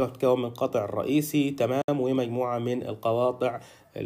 هو بتتكون من قطع رئيسي تمام ومجموعة من القواطع